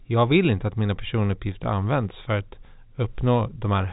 Jag vill inte att mina personuppgifter används för att uppnå de här